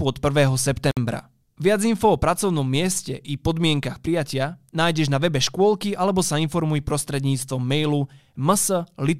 od 1. septembra. Viac info o pracovnom mieste i podmienkach prijatia nájdeš na webe škôlky alebo sa informuj prostredníctvom mailu